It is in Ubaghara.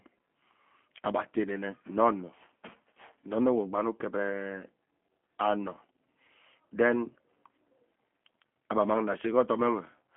agba ateme nne ono nne ono we ugbawe ukep ee ano then agbaa ammang nne asege odome we